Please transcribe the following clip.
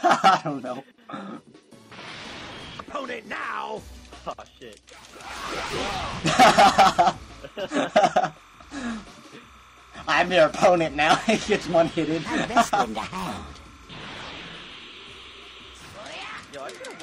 I don't know. I'm opponent now! Oh shit. their opponent now. he gets one hitted. Best in the hand. Yo, I could have